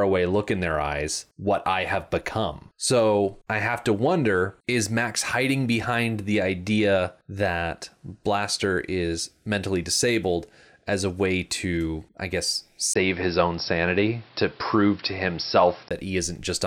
look in their eyes what I have become? So I have to wonder is Max hiding behind the idea that Blaster is mentally disabled? as a way to, I guess, save his own sanity, to prove to himself that he isn't just a